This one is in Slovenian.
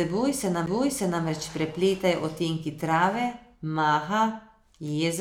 seboj se namreč prepletajo odtenki trave, maha,